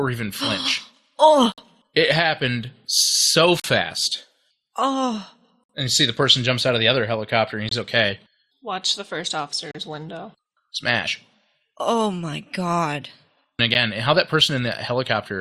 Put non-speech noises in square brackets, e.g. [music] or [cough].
even flinch. [gasps] oh, it happened so fast. Oh. And you see the person jumps out of the other helicopter and he's okay. Watch the first officer's window. Smash. Oh my god. And again, how that person in the helicopter